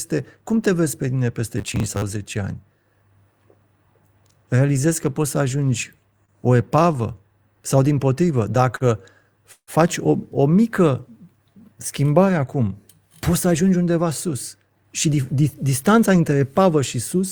este, cum te vezi pe tine peste 5 sau 10 ani? Realizezi că poți să ajungi o epavă? Sau din potrivă, dacă faci o, o mică schimbare acum, poți să ajungi undeva sus. Și di, di, distanța între epavă și sus